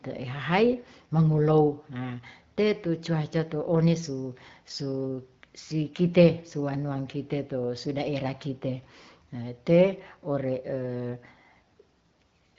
hahay mangulow te tu cuaca tu onesu su sikite suwanuang kite su daerah kite, te ore'